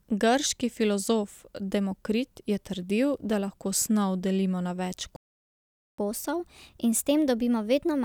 Grški filozof Demokrit je trdil, da lahko snov delimo na več kosov in s tem dobimo vedno